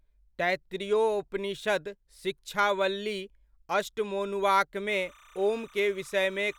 तैत्तरीयोपनषद शिक्षावल्ली अष्टमोनुवाकमे ॐ'क विषयमे